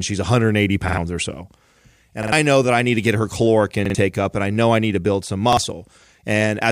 she's 180 pounds or so and I know that I need to get her caloric intake up, and I know I need to build some muscle. And as